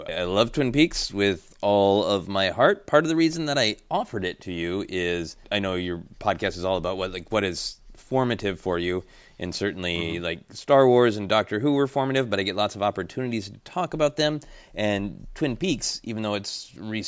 I love Twin Peaks with all of my heart. Part of the reason that I offered it to you is I know your podcast is all about what like what is formative for you and certainly mm-hmm. like Star Wars and Doctor Who were formative, but I get lots of opportunities to talk about them. And Twin Peaks, even though it's